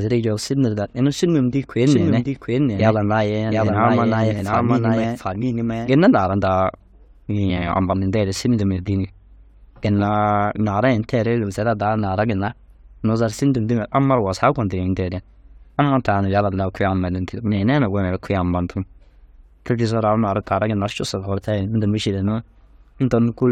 kisirii joo sîri nir danni. Inuu sîn num dîi kui neene yala naa ye in ina amma naa ye famîi numa ye ginna naara daa inii ampanindeere sîri ndum na dîi ni ginnaa naarai teere ilim teraa daa naara ginna nuu zal sîri ndum dîŋa amma ru wasaa gontum yenteere amma ndaa na yala huntaa na kui ampadintig. Neene na goneere kui ampantiŋ. Te tiisoore au naara taara ginna ru cussuu labar tayire. Inda mîšil inuu inta unnu kôoli